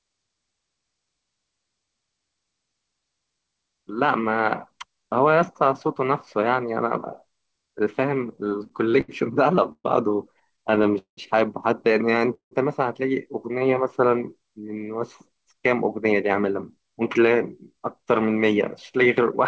لا ما هو يا اسطى صوته نفسه يعني انا فاهم الكوليكشن ده على بعضه انا مش حابه حتى يعني يعني انت مثلا هتلاقي اغنيه مثلا من وسط كام اغنيه دي عامل لما ممكن تلاقي اكتر من 100 مش تلاقي غير واحده